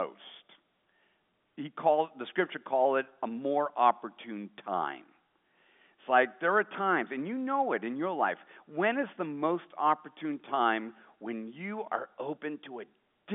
most. He called the scripture call it a more opportune time. It's like there are times, and you know it in your life, when is the most opportune time when you are open to a